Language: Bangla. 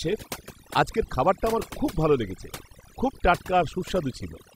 শেফ, আজকের খাবারটা আমার খুব ভালো লেগেছে। খুব টাটকা আর সুস্বাদু ছিল।